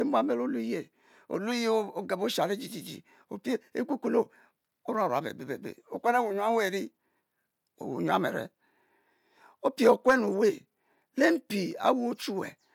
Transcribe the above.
bel olie ye, oshao ogel osharro jijiji opie ekukulo oruab bebe bebe okuen awu nyuam we'eri? okuen awu nyuam are opie okue owe le mpi awu ochuwue